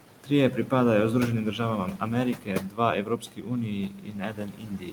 Trije pripadajo Združenim državam Amerike, dva Evropski uniji in eden Indiji.